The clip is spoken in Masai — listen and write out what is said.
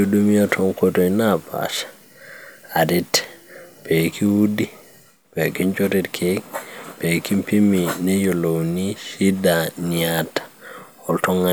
nikiudumia toonkoitoi naapasha aret peekiudi, peekinchori irkeek peekimpimi neyiolouni shida niata oltung'ani